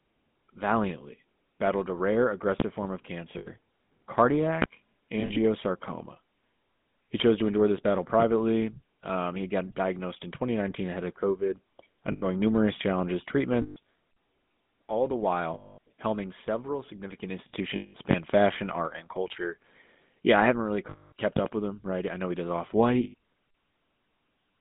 valiantly battled a rare, aggressive form of cancer, cardiac angiosarcoma. He chose to endure this battle privately, um, he got diagnosed in 2019 ahead of COVID, undergoing numerous challenges, treatments, all the while helming several significant institutions span fashion, art, and culture. Yeah, I haven't really kept up with him, right? I know he does Off White.